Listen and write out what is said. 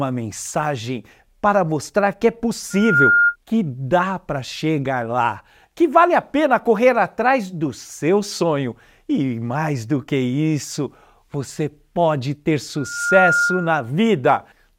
mensagem para mostrar que é possível, que dá para chegar lá, que vale a pena correr atrás do seu sonho. E mais do que isso, você pode ter sucesso na vida.